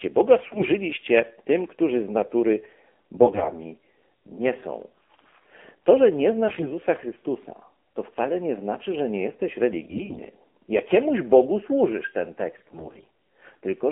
Boga, służyliście tym, którzy z natury bogami nie są. To, że nie znasz Jezusa Chrystusa, to wcale nie znaczy, że nie jesteś religijny. Jakiemuś Bogu służysz, ten tekst mówi. Tylko,